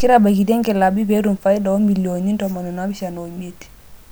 Ketabaikita inkilaabi peetum faida oo milionnini 75